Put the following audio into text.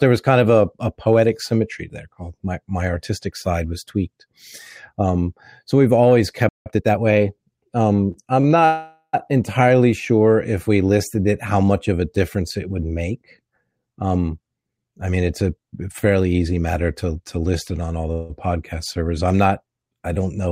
there was kind of a, a poetic symmetry there called my my artistic side was tweaked. Um, so we've always kept it that way. Um, I'm not entirely sure if we listed it how much of a difference it would make. Um, I mean, it's a fairly easy matter to to list it on all the podcast servers. I'm not. I don't know